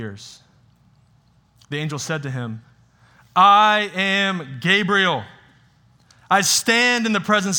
years. The angel said to him, I am Gabriel. I stand in the presence